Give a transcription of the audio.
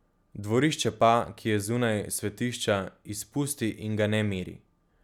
Dvorišče pa, ki je zunaj svetišča, izpusti in ga ne meri.